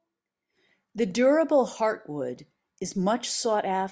The durable heartwood is much sought after